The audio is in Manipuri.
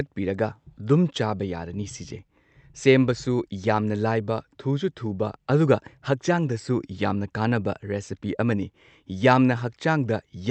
ꯃꯨꯊꯠꯄꯤꯔꯒ ꯗꯨꯝ ꯆꯥꯕ ꯌꯥꯔꯅꯤ ꯁꯤꯖꯦ ꯁꯦꯝꯕꯁꯨ ꯌꯥꯝꯅ ꯂꯥꯏꯕ ꯊꯨꯖꯨ ꯊꯨꯕ ꯑꯗꯨꯒ ꯍꯛꯆꯥꯡꯗꯁꯨ ꯌꯥꯝꯅ ꯀꯥꯟꯅꯕ ꯔꯦꯁꯤꯄꯤ ꯑꯃꯅꯤ ꯌꯥꯝꯅ ꯍꯛꯆꯥꯡꯗ